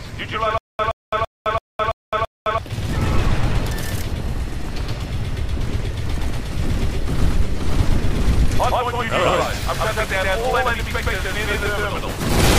Neutralizing Hardpoint neutralized. Oh. I'm shutting down all enemy specters near the terminal